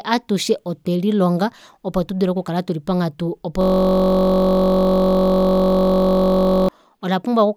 atushe otwe lilonga opo tudule oku kala tuli ponghatu opo olapumbwa